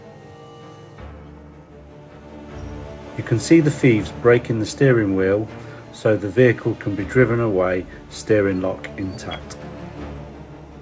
You can see the thieves breaking the steering wheel so the vehicle can be driven away, steering lock intact.